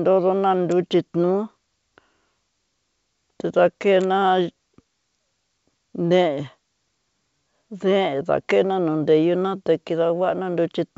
nrodona nruxbii no'a, dadakena déen, déen dakena nruyena nruyenona ta kidava'ana nruchii